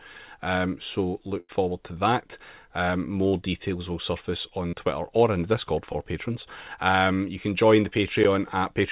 Um, so look forward to that. Um, more details will surface on Twitter or in the Discord for patrons. Um, you can join the Patreon at